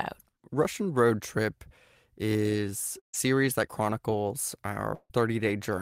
about? Russian Road Trip is a series that chronicles our 30 day